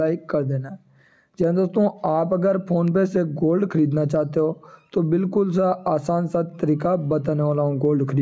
like कर देना जी हाँ दोस्तों आप अगर फ़ोन पे से गोल्ड खरीदना चाहते हो तो बिल्कुल सा आसान सा तरीका बताने वाला हूँ गोल्ड